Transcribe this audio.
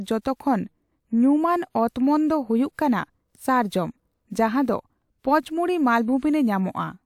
ᱡᱚᱛᱚᱠᱷᱚᱱ ᱧᱩᱢᱟᱱ ᱚᱛᱢᱚᱱ ᱫᱚ ᱦᱩᱭᱩᱜ ᱠᱟᱱᱟ ᱥᱟᱨᱡᱚᱢ ᱡᱟᱸᱦᱟ ᱫᱚ ᱯᱚᱪᱢᱚᱲᱤ ᱢᱟᱞᱵᱷᱩᱢᱤ ᱨᱮ ᱧᱟᱢᱚᱜᱼᱟ ᱾